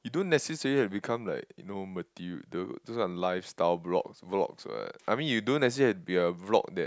you don't necessary have to become like you know material those are lifestyle blogs vlogs what I mean you don't necessary have to be a vlog that